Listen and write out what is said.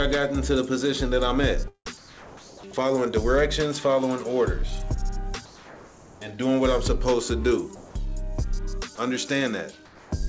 I got into the position that I'm at? Following directions, following orders, and doing what I'm supposed to do. Understand that.